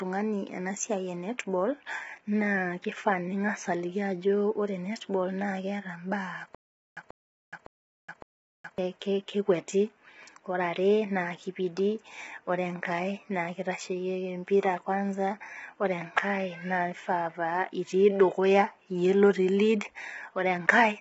oltungani enaasiai ee (netball)naa kifaa ningas aliki ajoki ore (netball) naa ketaa ibaa kekweti ,are kipidi, ore enkae naa kitasheyieki embira (Kwanza),ore enkae naa kifaa pitiii dukuya yie otiii(lead),ore enkae